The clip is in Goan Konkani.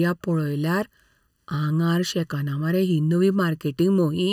पळयल्यार आंगार शेकना मरे ही नवी मार्केटिंग मोहीम?